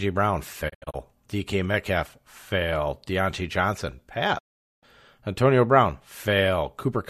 Brown, fail. DK Metcalf, fail. Diontae Johnson, pass. Antonio Brown, fail. Cooper